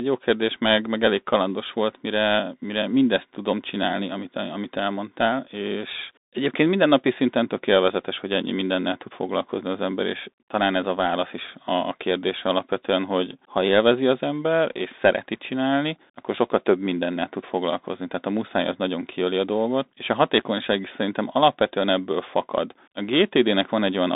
jó kérdés, meg, meg elég kalandos volt, mire, mire mindezt tudom csinálni, amit, amit elmondtál, és Egyébként mindennapi szinten tök élvezetes, hogy ennyi mindennel tud foglalkozni az ember, és talán ez a válasz is a, a alapvetően, hogy ha élvezi az ember, és szereti csinálni, akkor sokkal több mindennel tud foglalkozni. Tehát a muszáj az nagyon kiöli a dolgot, és a hatékonyság is szerintem alapvetően ebből fakad, a GTD-nek van egy olyan